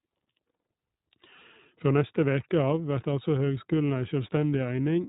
Frå neste veke av vert altså høgskulen ei sjølvstendig eining